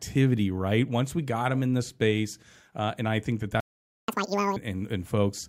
interactivity, right? Once we got them in the space, uh, and I think that that's why ELO and, and, and folks